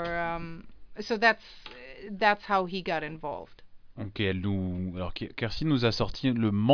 um, so that's that's how he got involved. Ok, elle nous. Alors, nous a sorti le